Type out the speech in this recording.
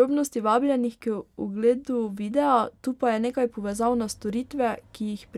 podrobnosti vabljeni k ogledu videa, tu pa je nekaj povezav na storitve, ki jih